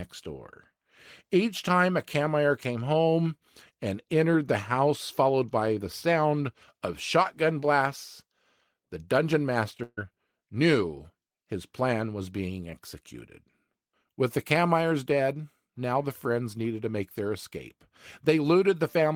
next door. Each time a Kammeyer came home and entered the house, followed by the sound of shotgun blasts, the dungeon master knew his plan was being executed. With the Kammeyers dead, now the friends needed to make their escape. They looted the family's